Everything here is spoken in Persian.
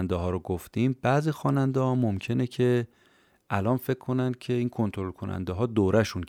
ها رو گفتیم بعضی خواننده ها ممکنه که الان فکر کنن که این کنترل کننده ها دورشون